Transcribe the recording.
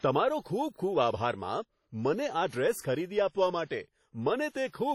તમારો ખૂબ ખૂબ આભાર, મા! મને આ ડ્રેસ ખરીદી આપવા માટે, મને તે ખૂબ